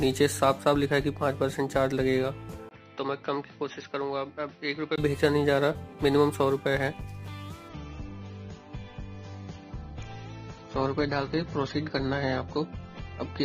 नीचे साफ साफ लिखा है कि पाँच परसेंट चार्ज लगेगा तो मैं कम की कोशिश करूँगा अब अब एक रुपये भेजा नहीं जा रहा मिनिमम सौ रुपये है सौ रुपये डाल के प्रोसीड करना है आपको अब